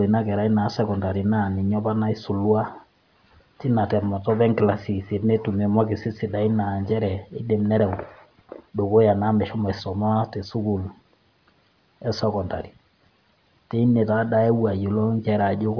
ina kerai naa secondary naa ninye apa naisulua tina temata apa enkilasi esiet, netumi imakisi sidain naa nchere kidim nereu dukuya enaa meshomo aisuma tesukuul esecondary. Teine taa ayieu ayiolou nchere